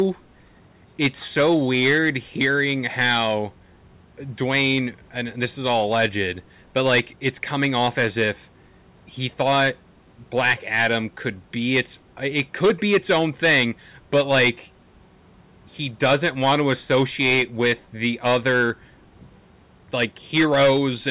it's so weird hearing how Dwayne and this is all alleged, but like it's coming off as if he thought Black Adam could be its it could be its own thing, but like he doesn't want to associate with the other like heroes